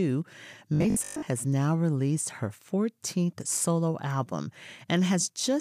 Maysa has now released her 14th solo album and has just